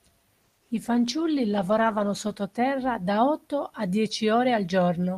I fanciulli lavoravano sottoterra da otto a dieci ore al giorno.